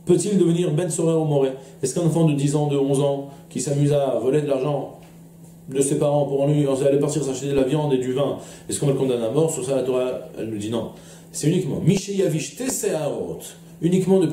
peut-il devenir Ben Sorel ou Moré Est-ce qu'un enfant de 10 ans, de 11 ans, qui s'amuse à voler de l'argent de ses parents pour lui, aller partir s'acheter de la viande et du vin, est-ce qu'on va le condamner à mort Sur ça, la Torah, elle nous dit non. C'est uniquement Michel Yavish uniquement depuis